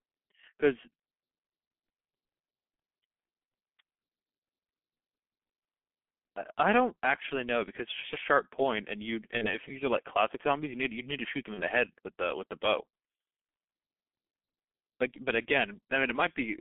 Because I I don't actually know because it's just a sharp point, and you and if these are like classic zombies, you need you need to shoot them the head with the with the bow. But, but again, I mean, it might be,